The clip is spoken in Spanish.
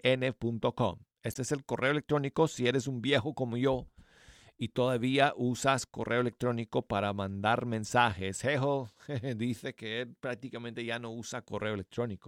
Ese es el correo electrónico si eres un viejo como yo y todavía usas correo electrónico para mandar mensajes. Hejo dice que él prácticamente ya no usa correo electrónico,